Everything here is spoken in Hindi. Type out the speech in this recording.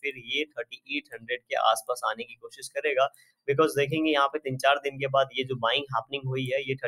फिर ये थर्टी एट हंड्रेड के आसपास आने की कोशिश करेगा बिकॉज देखेंगे यहाँ पे तीन चार दिन के बाद ये जो बाइंग हैपनिंग हुई है ये